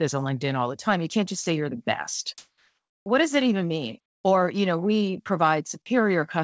this on LinkedIn all the time. You can't just say you're the best. What does that even mean? Or, you know, we provide superior